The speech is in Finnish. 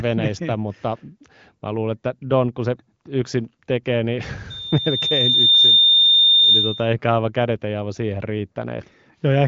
veneistä, mutta mä luulen, että Don, kun se yksin tekee, niin melkein yksin, niin, niin tota, ehkä aivan kädet ei aivan siihen riittäneet. Joo, ja